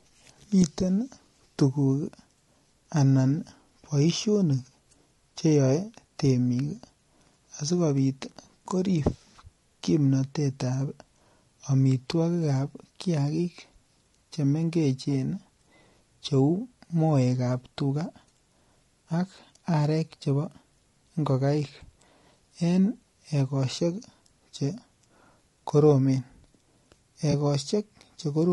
Miten tuguk anan boisionik cheyao temik ih asikobit korib kimnatetab amituakikab kiagik chemengechen cheuu moekab tuga. Ak arek chebo ongokaik en egosiek che koromen. Egosiek che